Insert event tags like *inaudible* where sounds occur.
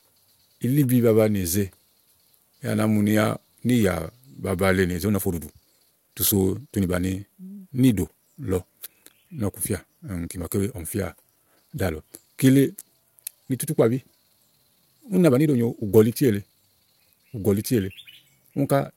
Ilíbi baba nèze yá à nàá mù ni níìyà baba le nèze ú nòó fo ɖùɖù, tu so, tu ni bàni níìɖò lɔ nɔ́ɔ̀ku fíà *hesitation* ígbɔké ɔmi fíà ɖáàlɔ. kile ìtútúkpàbí. úni na bàni íɖò nyo ùgɔ̀lití èle, ùgɔ̀lití èle. úni ká